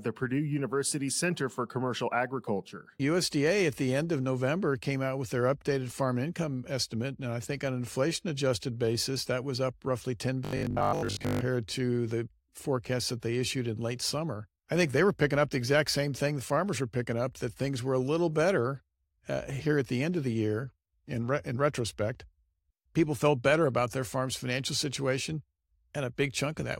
the Purdue University Center for Commercial Agriculture. USDA at the end of November came out with their updated farm income estimate, and I think on an inflation adjusted basis, that was up roughly $10 billion compared to the forecasts that they issued in late summer, I think they were picking up the exact same thing the farmers were picking up that things were a little better uh, here at the end of the year in, re- in retrospect. People felt better about their farm's financial situation, and a big chunk of that